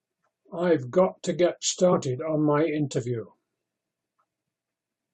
I've got to get started on my interview.